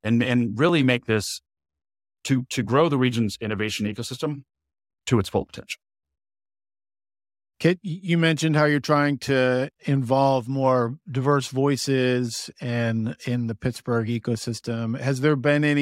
and and really make this to to grow the region's innovation ecosystem to its full potential. Kit, you mentioned how you're trying to involve more diverse voices and in the Pittsburgh ecosystem. Has there been